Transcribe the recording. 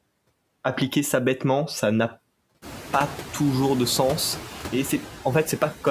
appliquer ça bêtement, ça n'a pas toujours de sens. Et c'est, en fait, c'est pas comme